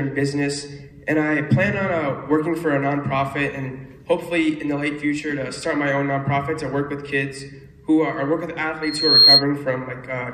in business, and I plan on uh, working for a nonprofit and hopefully in the late future to start my own nonprofit to work with kids who are or work with athletes who are recovering from like uh,